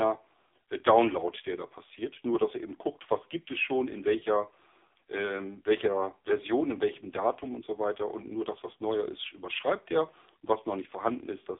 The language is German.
äh, Download, der da passiert. Nur, dass ihr eben guckt, was gibt es schon, in welcher ähm, welcher Version, in welchem Datum und so weiter. Und nur das, was neuer ist, überschreibt er. Was noch nicht vorhanden ist,